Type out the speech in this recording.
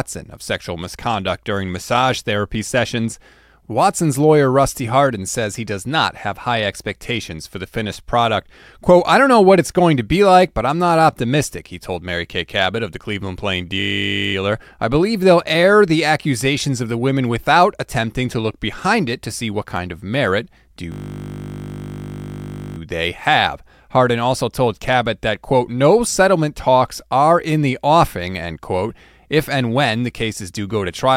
Watson of sexual misconduct during massage therapy sessions. Watson's lawyer Rusty Hardin says he does not have high expectations for the finished product. Quote, I don't know what it's going to be like, but I'm not optimistic, he told Mary Kay Cabot of the Cleveland Plain Dealer. I believe they'll air the accusations of the women without attempting to look behind it to see what kind of merit do they have. Hardin also told Cabot that, quote, no settlement talks are in the offing, end quote. If and when the cases do go to trial,